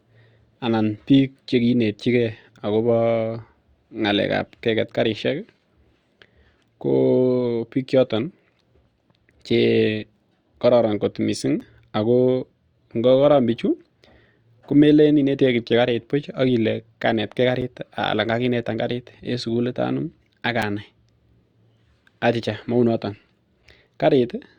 anan biik che kinetyikei agobo keger karisheek ii ko biik chotoon che kororon kot missing ko ingo kororon bichuu ko melen kityoi inetikei kariit buuch akile kaginetaan kariit en sugul liit anum acha mauu notoon kariit